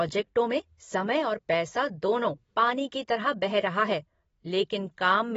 प्रोजेक्टों में समय और पैसा दोनों पानी की तरह बह रहा है लेकिन काम